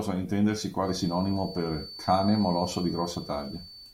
da intendersi quale sinonimo per "cane molosso di grossa taglia".